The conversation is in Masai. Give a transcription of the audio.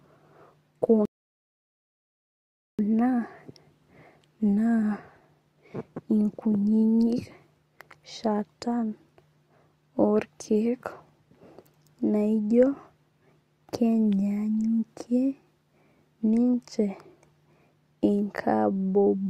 kuna naa inkunyinyik oo irkeek naijo kenyanyukie ninche inkabobok.